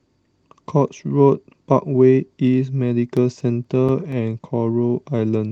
Court Road Parkway East Medical Centre and Coral Island